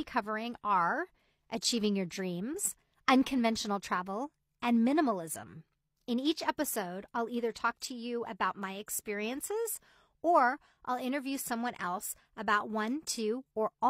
covering are achieving your dreams, unconventional travel, and minimalism. In each episode, I'll either talk to you about my experiences or I'll interview someone else about one, two, or